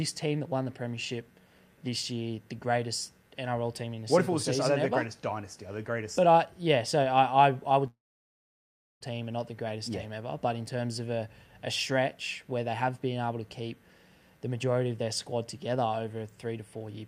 this team that won the premiership this year the greatest NRL team in the? what if it was just, are they the greatest dynasty? Are they the greatest? But I, yeah, so I, I, I would team and not the greatest yeah. team ever. But in terms of a, a stretch where they have been able to keep the majority of their squad together over a three to four year